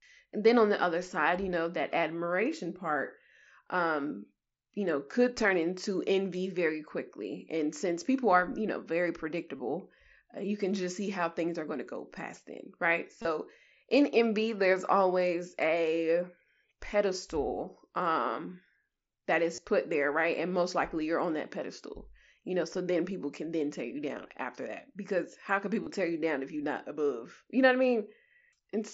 And then on the other side, you know, that admiration part, um, you know, could turn into envy very quickly. And since people are, you know, very predictable, you can just see how things are going to go past then, right? So in MB, there's always a pedestal um, that is put there, right? And most likely you're on that pedestal, you know, so then people can then tear you down after that. Because how can people tear you down if you're not above? You know what I mean? And